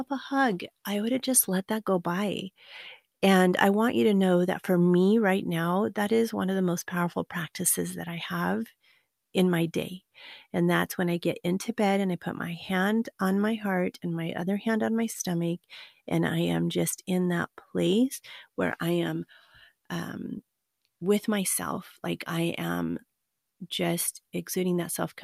a hug i would have just let that go by and i want you to know that for me right now that is one of the most powerful practices that i have in my day and that's when i get into bed and i put my hand on my heart and my other hand on my stomach and i am just in that place where i am um, with myself. Like I am just exuding that self